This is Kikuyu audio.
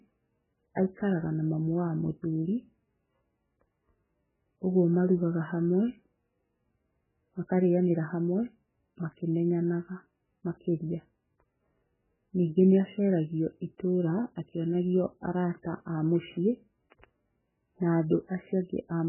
aikaraga na mamu wa mũthuri ũguo marugaga hamwe, makarĩanĩra hamwe makĩmenyanaga makĩria, ningĩ nĩ aceragio itũũra akĩonagio arata a mũciĩ na andũ acio angĩ a